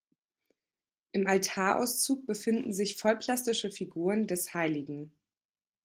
Im Altarauszug befinden sich vollplastische Figuren des Hl.